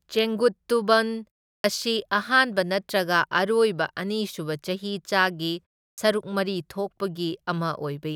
ꯆꯦꯡꯒꯨꯠꯇꯨꯚꯟ ꯑꯁꯤ ꯑꯍꯥꯟꯕ ꯅꯠꯇ꯭ꯔꯒ ꯑꯔꯣꯏꯕ ꯑꯅꯤꯁꯨꯕ ꯆꯍꯤꯆꯥꯒꯤ ꯁꯔꯨꯛ ꯃꯔꯤ ꯊꯣꯛꯄꯒꯤ ꯑꯃ ꯑꯣꯢꯕ